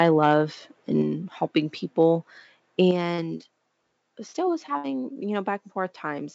I love and helping people and still was having, you know, back and forth times.